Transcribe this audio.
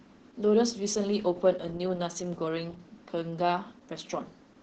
Lourdes recently opened a new Nasi Goreng Kerang restaurant